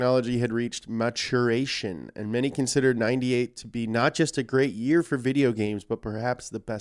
technology had reached maturation, and many considered 98 to be not just a great year for video games, but perhaps the best